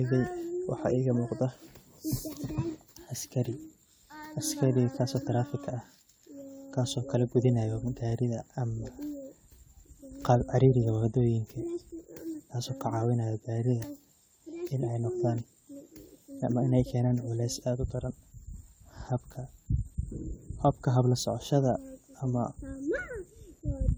uegey waxaa igamuqdah askari, askarigas oo ah tarafika ah kaso kalagudinayo gari ama qab caririga wadoyinka kas oo kacawinayo garida in ay noqdan ama in ay kenan cules ad udaran. Habka hab lasocoshada ama